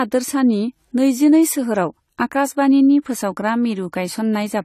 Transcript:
हादोरसानि नैजिनै सोहोराव आकाशवाणीनि फोसावग्रा मिरु गायसननाय